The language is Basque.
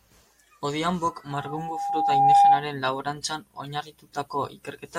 Odhiambok marbungu fruta indigenaren laborantzan oinarritututako ikerketa